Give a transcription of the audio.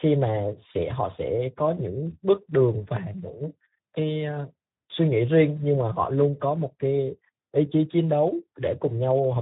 khi mà sẽ họ sẽ có những bước đường và những cái ờ, suy nghĩ riêng nhưng mà họ luôn có một cái ý chí chiến đấu để cùng nhau hợp